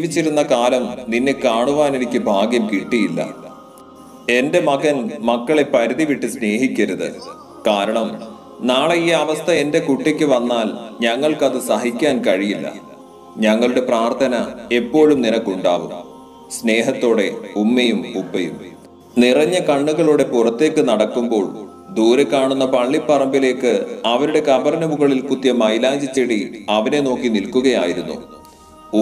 ജീവിച്ചിരുന്ന കാലം നിന്നെ കാണുവാൻ എനിക്ക് ഭാഗ്യം കിട്ടിയില്ല എന്റെ മകൻ മക്കളെ പരിധി വിട്ട് സ്നേഹിക്കരുത് കാരണം നാളെ ഈ അവസ്ഥ എന്റെ കുട്ടിക്ക് വന്നാൽ ഞങ്ങൾക്കത് സഹിക്കാൻ കഴിയില്ല ഞങ്ങളുടെ പ്രാർത്ഥന എപ്പോഴും നിനക്കുണ്ടാവും സ്നേഹത്തോടെ ഉമ്മയും ഉപ്പയും നിറഞ്ഞ കണ്ണുകളോടെ പുറത്തേക്ക് നടക്കുമ്പോൾ ദൂരെ കാണുന്ന പള്ളിപ്പറമ്പിലേക്ക് അവരുടെ കബറിന് മുകളിൽ കുത്തിയ മൈലാഞ്ചി ചെടി അവനെ നോക്കി നിൽക്കുകയായിരുന്നു